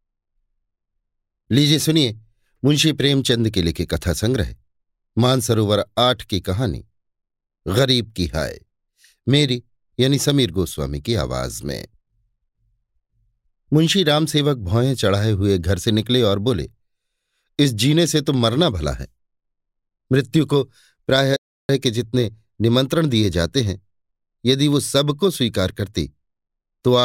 लीजिए सुनिए मुंशी प्रेमचंद के लिखे कथा संग्रह मानसरोवर आठ की कहानी गरीब की हाय मेरी यानी समीर गोस्वामी की आवाज में मुंशी राम सेवक भौएं चढ़ाए हुए घर से निकले और बोले इस जीने से तो मरना भला है मृत्यु को प्राय तरह के जितने निमंत्रण दिए जाते हैं यदि वो सबको स्वीकार करती तो